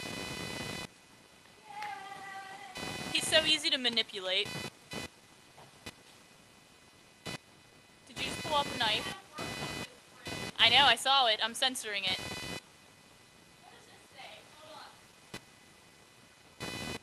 Yay! He's so easy to manipulate. Did you just pull out the knife? I know, I saw it. I'm censoring it.